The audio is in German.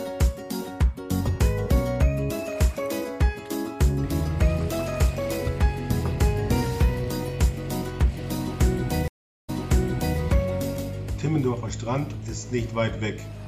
ist nicht weit weg